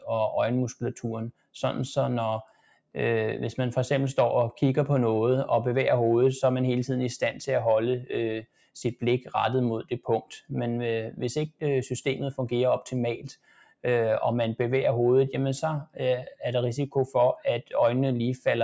og øjenmuskulaturen, sådan så når øh, hvis man for eksempel står og kigger på noget og bevæger hovedet, så er man hele tiden i stand til at holde øh, sit blik rettet mod det punkt. Men øh, hvis ikke øh, systemet fungerer optimalt, øh, og man bevæger hovedet, jamen så øh, er der risiko for, at øjnene lige falder